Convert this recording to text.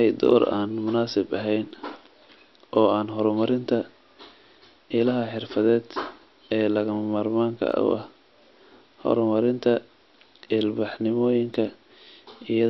door aan munaasib ahayn oo ah horumarinta ilaha xirfadeed ee lagama maarmaanka u ah horumarinta ilbaxnimooyinka, iyadoo